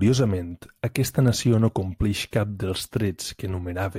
curiosament, aquesta nació no compleix cap dels trets que enumeràvem